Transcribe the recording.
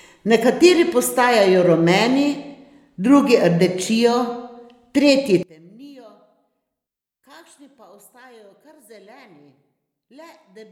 Nekateri postajajo rumeni, drugi rdečijo, tretji temnijo, kakšni pa ostajajo kar zeleni, le